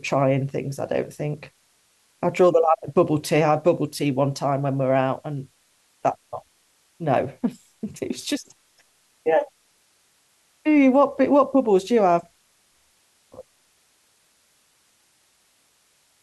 trying things. I don't think I draw the line at bubble tea. I had bubble tea one time when we were out, and that's not no. it was just yeah. Do you what? What bubbles do you have?